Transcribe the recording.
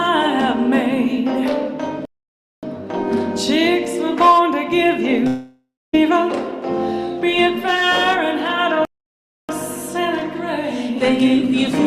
I have made. Chicks were born to give you fever, be it Fahrenheit or centigrade. They give you